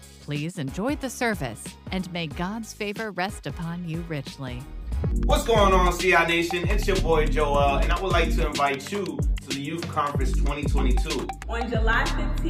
Please enjoy the service, and may God's favor rest upon you richly. What's going on, CI Nation? It's your boy Joel, and I would like to invite you to the Youth Conference 2022. On July 15th